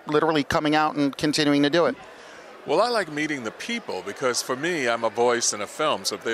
literally coming out and continuing to do it? Well, I like meeting the people because for me, I'm a voice in a film. So if they